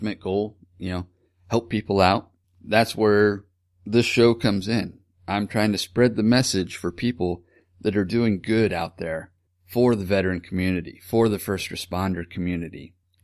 goal? You know, help people out. That's where this show comes in. I'm trying to spread the message for people that are doing good out there for the veteran community, for the first responder community.